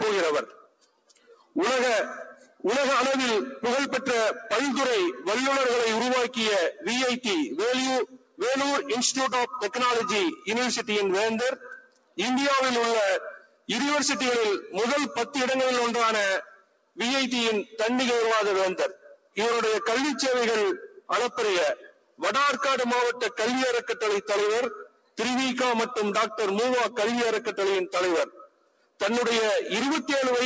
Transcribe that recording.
மிளகப்போகிறவர் உலக உலக அளவில் புகழ்பெற்ற பல்துறை வல்லுநர்களை உருவாக்கிய VIT Vellore Vellore Institute of Technology யூனிவர்சிட்டியின் வேந்தர் இந்தியாவில் உள்ள யூனிவர்சிட்டிகளில் முதல் பத்து இடங்களில் ஒன்றான விஐடியின் தன்னிகை உருவாத வேந்தர் இவருடைய கல்வி சேவைகள் அளப்பரிய வடார்காடு மாவட்ட கல்வி அறக்கட்டளை தலைவர் திருவிகா மற்றும் டாக்டர் மூவா கல்வி அறக்கட்டளையின் தலைவர் தன்னுடைய இருபத்தி ஏழு